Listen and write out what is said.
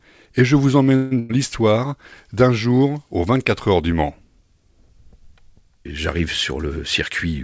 et je vous emmène dans l'histoire d'un jour aux 24 heures du Mans. J'arrive sur le circuit